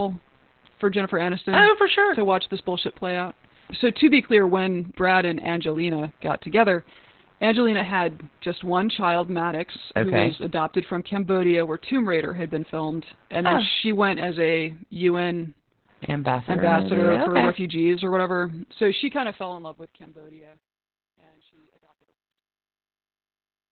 for Jennifer Aniston. Oh, for sure. To watch this bullshit play out. So to be clear, when Brad and Angelina got together, Angelina had just one child, Maddox, okay. who was adopted from Cambodia, where Tomb Raider had been filmed, and then oh. she went as a UN ambassador, ambassador for okay. refugees or whatever. So she kind of fell in love with Cambodia, and she adopted her first child there. There was some